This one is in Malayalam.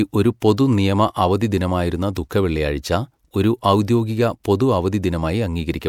ഒരു പൊതുനിയമ അവധിദിനമായിരുന്ന ദുഃഖവെള്ളിയാഴ്ച ഒരു ഔദ്യോഗിക പൊതുഅവധിദിനമായി അംഗീകരിക്കപ്പെട്ടു.